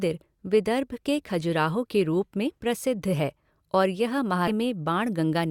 विदर्भ के खजुराहो के रूप में प्रसिद्ध है और यह महाराष्ट्र में बाणगंगा